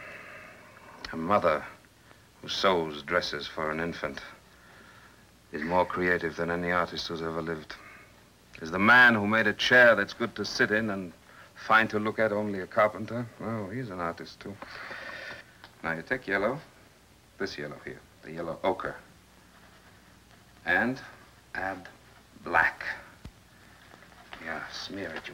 mother who sews dresses for an infant is more creative than any artist who's ever lived. Is the man who made a chair that's good to sit in and fine to look at only a carpenter? Oh, he's an artist, too. Now, you take yellow, this yellow here, the yellow ochre, and add black. Yeah, smear it, you